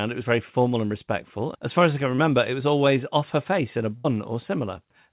it was very formal and respectful. As far as I can remember, it was always off her face in a bun or similar.